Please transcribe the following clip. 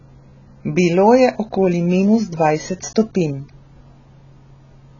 Bilo je okoli minus dvajset stopinj.